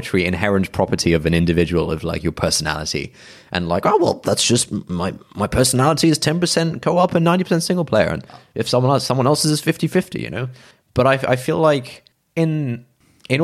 arbitrary inherent property of an individual of like your personality and like oh well that's just my my personality is 10% co-op and 90% single player and if someone else someone else's is 50-50 you know but I, I feel like in in